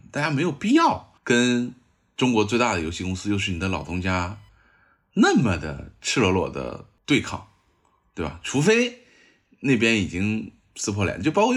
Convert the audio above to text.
大家没有必要跟中国最大的游戏公司又是你的老东家。那么的赤裸裸的对抗，对吧？除非那边已经撕破脸，就包括